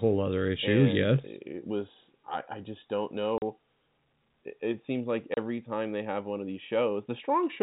whole other issue. And yes, it was. I, I just don't know. It, seems like every time they have one of these shows, the strong